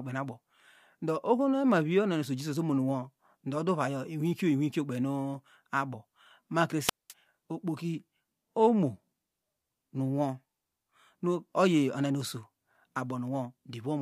kpen nuabo ndo oho nu emavioso jizas abonunwo ndo odu vaiyo inunkio inwakio kpenu abo makrese okpoki omo nunwo nu oyi onanyama weyoso abonunwo nu oyi onanyama wey oso abonunwo ndo ivonwo